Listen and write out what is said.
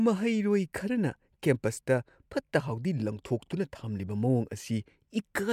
ꯃꯍꯩꯔꯣꯏ ꯈꯔꯅ ꯀꯦꯝꯄꯁꯇ ꯐꯠꯇ ꯍꯥꯎꯗꯤ ꯂꯪꯊꯣꯛꯇꯨꯅ ꯊꯝꯂꯤꯕ ꯃꯋꯣꯡ ꯑꯁꯤ